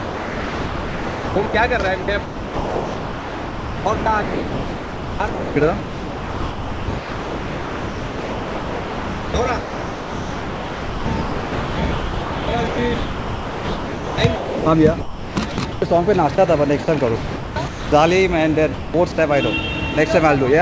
घूम क्या कर रहा है मैं छोड़ दूँ और जा आगे डिस्टर्ब आ रहे ना नोरा हाँ भैया तो सॉन्ग पे नाचता था नेक्स्ट टाइम करूँगा जालिम and that boat step I do next time I do या